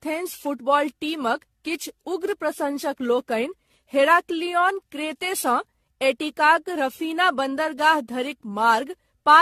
Athens football टीमक, किछु उग्र प्रशंसकलोकनि, हेराक्लिओन क्रेतेसँ, एटिकाक रफीना बन्दरगाह धरिक मार्ग, पार